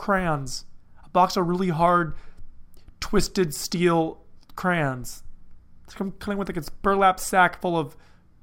crayons, a box of really hard, twisted steel crayons. It's like I'm cuddling with like a burlap sack full of